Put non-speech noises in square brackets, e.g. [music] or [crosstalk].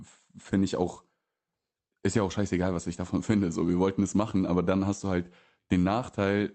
finde ich auch, ist ja auch scheißegal, was ich davon [laughs] finde, so, wir wollten es machen, aber dann hast du halt den Nachteil,